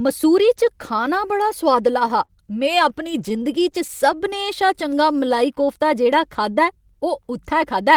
मसूरी च खाना बड़ा सुआदला हा। में अपनी जिंदगी च सभनें शा चंगा मलाई कोफ्ता जेह्ड़ा खाद्धा ऐ ओह् उत्थै खाद्धा